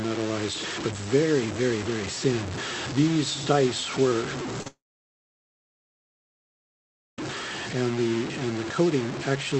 metallized, but very, very, very thin. These dice were and the and the coating actually